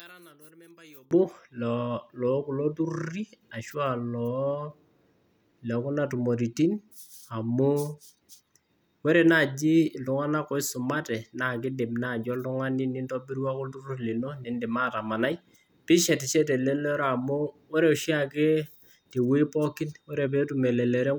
kara nanu ormembai obo loo kulo turrurri ashu aa loo le kuna tumoritin amu ore naaji iltung'anak oisumate naa kiidim naaji oltung'ani nintobiru ake olturrurr lino, niindim atamanai piishetisheti elelero amu ore oshiake tewuei pookin ore peetum elelero